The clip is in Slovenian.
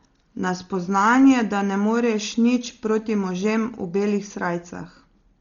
Na spoznanje, da ne moreš nič proti možem v belih srajcah.